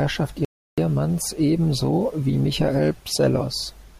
Herrschaft Ehemanns ebenso wie Michael Psellos.